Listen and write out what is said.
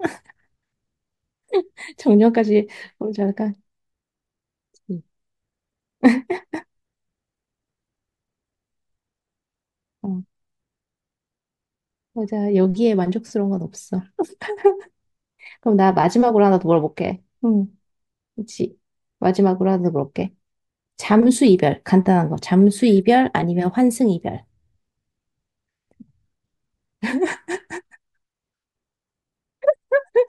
정년까지 오르지 않을까? 음. 어, 맞아. 여기에 만족스러운 건 없어. 그럼 나 마지막으로 하나 더 물어볼게. 음. 그치. 마지막으로 하나 더 물어볼게. 잠수 이별. 간단한 거. 잠수 이별 아니면 환승 이별.